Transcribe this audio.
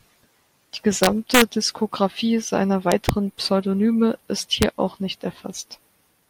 Die gesamte Diskographie seiner weiteren Pseudonyme ist hier auch nicht erfasst.